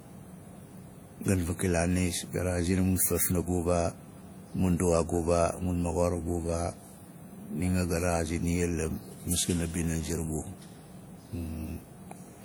gana vakilaan nis ga rexaazing a mu fafnugu vaa mun nduaagu vaa a mu moxorogu vaa ni anga ga rexaazin fafnagu vaa a